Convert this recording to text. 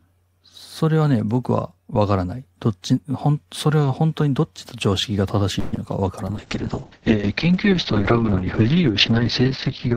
それはね、僕はわからない。どっち、ほん、それは本当にどっちと常識が正しいのかわからないけれど、えー、研究室を選ぶのに不自由しない成績が